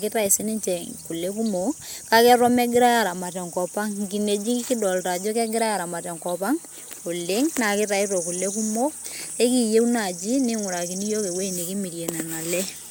kitayu sininche kule kumok, kake eton megirai aramat tenkop ang'. Nkinejik kidolta ajo kegirai aramat tenkop ang' oleng', na kitayuto kule kumok, ekiyieu naaji ning'urakini yiok ewueji nikimirie nena le.